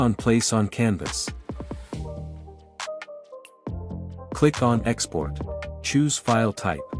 on Place on Canvas. Click on Export. Choose File Type.